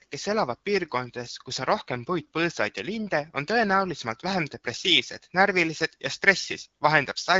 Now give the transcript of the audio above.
kes elavad piirkondades, kus on rohkem puid-põõsaid ja linde, on tõenäolisemalt vähem depressiivsed, närvilised ja stressis, vahendab